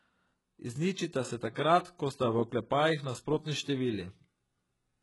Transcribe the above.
Izničita se takrat, ko sta v oklepajih nasprotni števili.